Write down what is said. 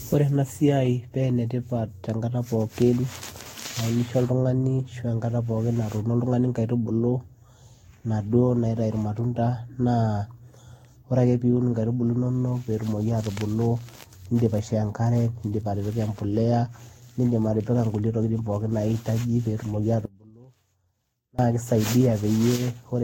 ore ena siai penetipat enkata pookin naa kisho oltung'ani ashu enkata pokin natuno oltung'ani inkaitubulu inaduo naitai irmatunda naa ore ake piun inkaitubulu inonok petumoki atubulu nindip aishoo enkare nindipatipika empuleya nindip atipika inkulie tokiting pokin naitaji petumoki atubulu naa kisaidia peyie ore